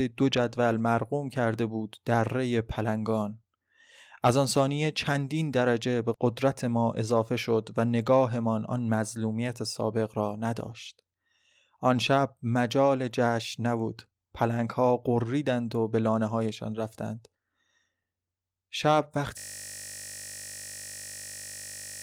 دو جدول مرقوم کرده بود ری پلنگان از آن ثانیه چندین درجه به قدرت ما اضافه شد و نگاهمان آن مظلومیت سابق را نداشت آن شب مجال جشن نبود پلنگ ها و به لانه هایشان رفتند شب وقتی